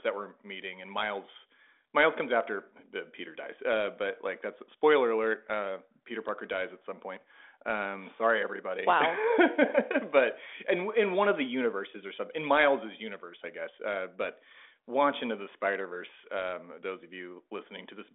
that were meeting, and Miles Miles comes after Peter dies. Uh, but like that's spoiler alert: uh, Peter Parker dies at some point. Um, sorry, everybody. Wow. but and in one of the universes or something in Miles's universe, I guess. Uh, but watch into the Spider Verse. Um, those of you listening to this